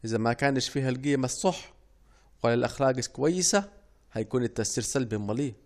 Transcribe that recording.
إذا ما كانش فيه القيمة الصح، والأخلاق الكويسة، هيكون التأسير سلبي أومال ايه